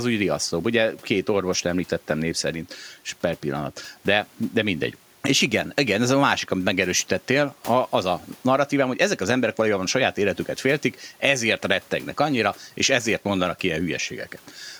az úgy riasztó. Ugye két orvost említettem név szerint per pillanat, de, de mindegy. És igen, igen, ez a másik, amit megerősítettél, az a narratívám, hogy ezek az emberek valójában saját életüket féltik, ezért rettegnek annyira, és ezért mondanak ilyen hülyeségeket.